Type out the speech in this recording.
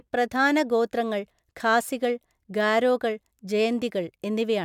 പ്രധാന ഗോത്രങ്ങൾ ഖാസികൾ, ഗാരോകൾ, ജയന്തികൾ എന്നിവയാണ്.